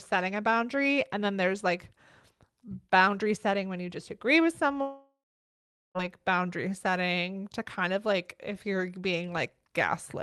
setting a boundary, and then there's like boundary setting when you disagree with someone like boundary setting to kind of like if you're being like gaslit